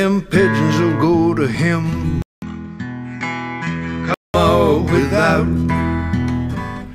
them pigeons will go to him. Come out without,